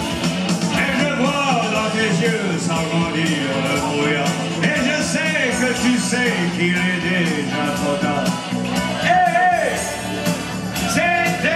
Et je sais que tu sais qu'il est déjà trop tard. c'est